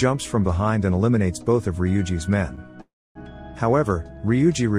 jumps from behind and eliminates both of Ryuji's men. However, Ryuji